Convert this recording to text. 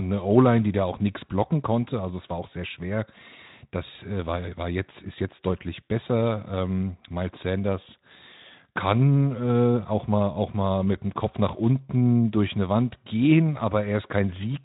O-Line, die da auch nichts blocken konnte. Also es war auch sehr schwer. Das äh, war, war, jetzt, ist jetzt deutlich besser. Ähm, Miles Sanders kann äh, auch, mal, auch mal mit dem Kopf nach unten durch eine Wand gehen, aber er ist kein Siege.